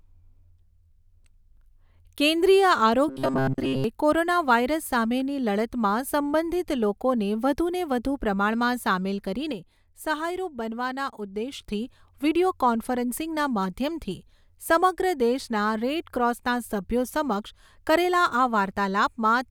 કેન્દ્રીય આરોગ્ય મંત્રીએ કોરોના વાયરસ સામેની લડતમાં સંબંધિત લોકોને વધુને વધુ પ્રમાણમાં સામેલ કરીને સહાયરૂપ બનવાના ઉદ્દેશથી વિડીયો કોન્ફરન્સીંગના માધ્યમથી સમગ્ર દેશના રેડક્રોસના સભ્યો સમક્ષ કરેલા આ વાર્તાલાપમાં